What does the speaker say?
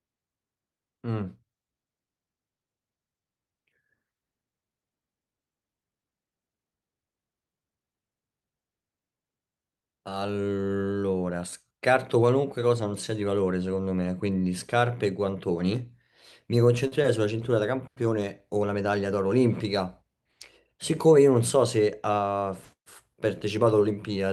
Mm. Allora, scarto qualunque cosa non sia di valore, secondo me, quindi scarpe e guantoni. Mi concentrerei sulla cintura da campione o la medaglia d'oro olimpica. Siccome io non so se ha f- partecipato alle Olimpiadi,